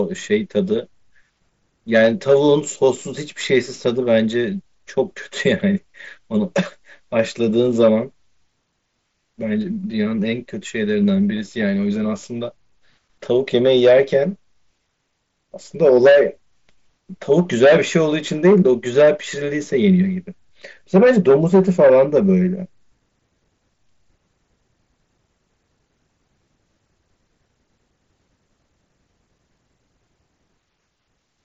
şey tadı Yani tavuğun sossuz hiçbir şeysiz tadı bence çok kötü yani. Onu haşladığın zaman bence dünyanın en kötü şeylerinden birisi yani. O yüzden aslında tavuk yemeği yerken aslında olay tavuk güzel bir şey olduğu için değil de o güzel pişirildiyse yeniyor gibi. Mesela bence domuz eti falan da böyle.